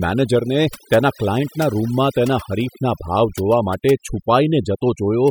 મેનેજરને તેના ક્લાયન્ટના રૂમમાં તેના હરીફના ભાવ જોવા માટે છુપાઈને જતો જોયો